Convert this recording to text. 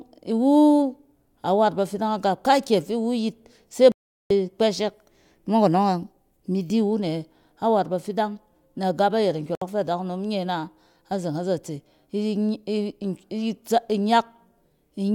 iwu, a wat bafidang agap kaakyɛ fi iwu yit se ide kpɛshɛk. Mok anɔng imi di iwu ne a wat bafidang nɛ agap ayɛt nkyɔrɔk fɛ adakunom nye ina azeng azatse inyak,